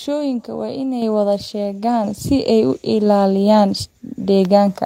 Bulshooyinku waa inay wada shaqeeyaan si ay u ilaaliyaan deegaanka.